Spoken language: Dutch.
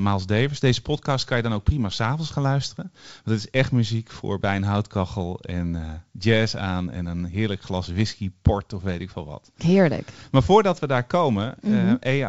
Miles Davis. Deze podcast kan je dan ook prima s'avonds gaan luisteren. Want het is echt muziek voor bij een houtkachel en eh, jazz aan en een heerlijk glas whisky, port of weet ik veel wat. Heerlijk. Maar voordat we daar komen, eh, mhm. AI